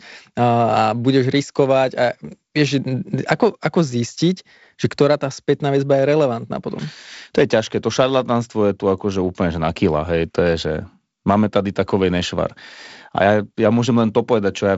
a, a budeš riskovať a vieš, ako, ako zistiť, že ktorá tá spätná väzba je relevantná potom? To je ťažké, to šarlatánstvo je tu akože úplne že na kila, hej, to je, že máme tady takovej nešvar. A ja, ja môžem len to povedať, čo ja